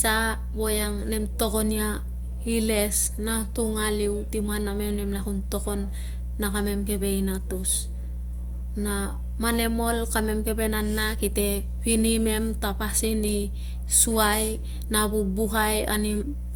sa voiang nem togon ia iles na tung aliu ti man namem nemla kun togon na kamem keve inatus. Na man nem ol, kamem keve nana kite pini imem ta pasin i suai na vubukai ani